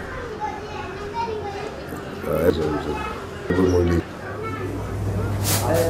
Uh, every morning is also.